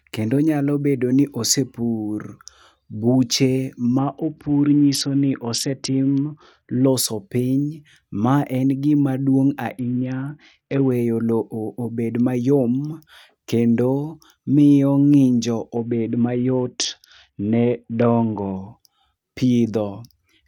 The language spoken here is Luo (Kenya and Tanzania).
kendo nyalo bedo ni osepur. Buche ma opur nyiso ni osetim loso piny ma en gima duong' ahinya e weyo lowo obed mayom kendo miyo ng'injo obed mayot ne dongo, pidho.